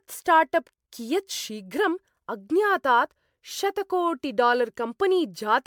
start up कियत् शीघ्रम् अज्ञातात् शतकोटिडालर्कम्पेनी जातम्